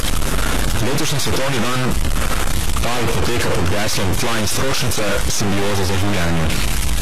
Letošnji svetovni dan tal poteka pod geslom Tla in stročnice, simbioza za življenje.